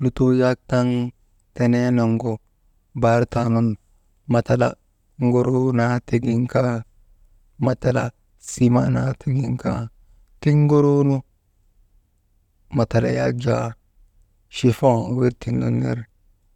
lutoo yak taŋ teneenuŋu, barrdaa nun matala ŋoroo naa tiŋgu kaa, mata sima naa tiŋgu kaa, tiŋ ŋoroonu matala yak jaa, chifoŋ wirnun ner